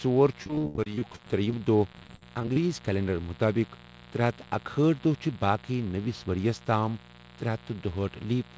ژۄر چھُ ؤریُک ترٛےیِم دۄہ اَنگریزی کیلنڈَر مُطٲبِق، ترے ہتھَ اکہأٹھ دۄہ چھِ باقی نٔوِس ؤریَس تام ترےہتھ دُہاٹھ لیپ